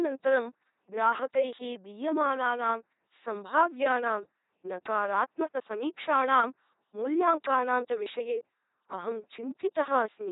ग्राहकैः दीयमानानां सम्भाव्यानां नकारात्मकसमीक्षाणां, मूल्याङ्कनां च विषये अहं चिन्तितः अस्मि।